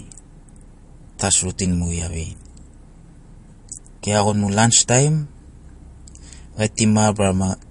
deilitask rutin mogeri aveirini. Okei iagoni mu lans taim, gai tim mabarama